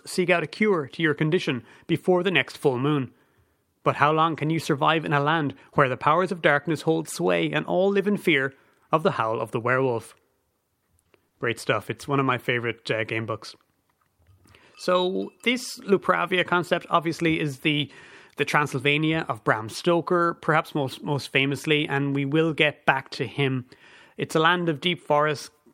seek out a cure to your condition before the next full moon. But how long can you survive in a land where the powers of darkness hold sway and all live in fear of the howl of the werewolf? Great stuff. It's one of my favorite uh, game books. So this Lupravia concept obviously is the the Transylvania of Bram Stoker, perhaps most most famously, and we will get back to him. It's a land of deep forests,